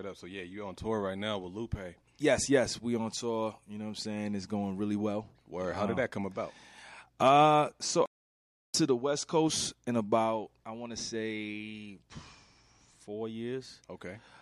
up. So yeah, you on tour right now with Lupe. Yes, yes, we on tour. You know what I'm saying? It's going really well. Where? How did um, that come about? Uh, so to the West Coast in about I want to say four years. Okay.